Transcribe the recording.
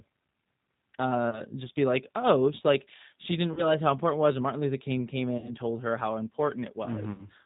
uh just be like oh she, like she didn't how important it was and martin luther king came in told her how important it was mm-hmm.